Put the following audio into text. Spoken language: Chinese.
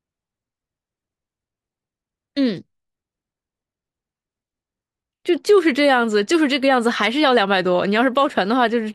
嗯，就就是这样子，就是这个样子，还是要两百多。你要是包船的话，就是